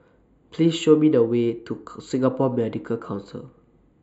Please Show Me The Way to Singapore Medical Council